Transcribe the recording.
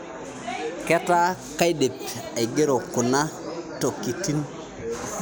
Keetaa kaidip aigero kuna tokitin